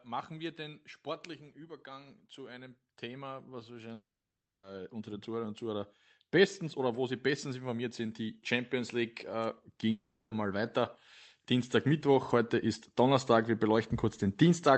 machen wir den sportlichen Übergang zu einem Thema, was wahrscheinlich äh, unter den Zuhörern und Zuhörern bestens oder wo sie bestens informiert sind. Die Champions League äh, ging mal weiter. Dienstag, Mittwoch, heute ist Donnerstag. Wir beleuchten kurz den Dienstag